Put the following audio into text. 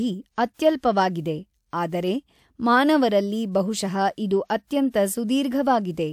ಅತ್ಯಲ್ಪವಾಗಿದೆ ಆದರೆ ಮಾನವರಲ್ಲಿ ಬಹುಶಃ ಇದು ಅತ್ಯಂತ ಸುದೀರ್ಘವಾಗಿದೆ.